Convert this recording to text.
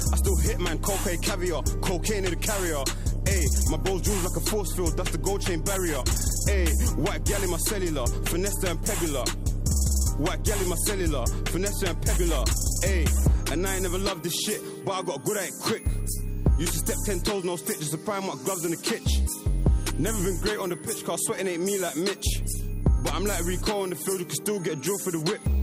I still hit man. Cocaine caviar, cocaine in the carrier. Ayy, my bros jewels like a force field, that's the gold chain barrier. Ayy, white gal in my cellular, finesse and pegula. White gal in my cellular, Vanessa and pebbler. Ayy, and I ain't never loved this shit, but I got good at it quick. Used to step ten toes, no stitches, to prime gloves in the kitchen. Never been great on the pitch, cause sweating ain't me like Mitch. But I'm like Rico on the field, you can still get a drill for the whip.